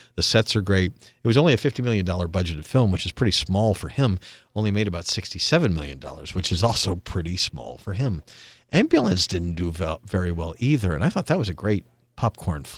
The sets are great. It was only a $50 million budgeted film, which is pretty small for him. Only made about $67 million, which is also pretty small for him. Ambulance didn't do very well either, and I thought that was a great popcorn